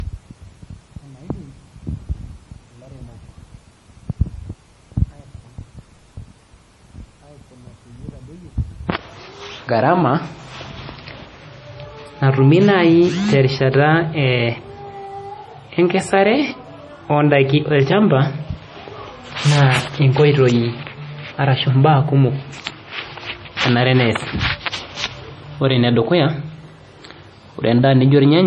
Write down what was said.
enaidim ilairemok aikuna peyie eitadoiyo garama natumi naite rishata enkesare ondaki olchamba naa inkoitoi arashu imbaa kumok enare neasi, ore nedekuya, ore endaa nijo ilnyenya